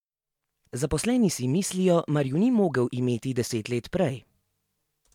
Zaposleni si mislijo, mar ju ni mogel imeti deset let prej...